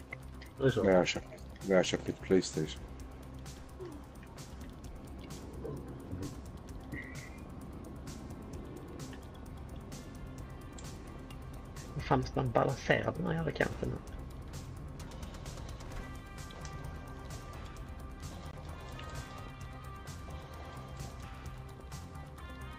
Är jag köpt, när jag köpt mitt Playstation. Hur fan ska man balansera på den här jävla kanten?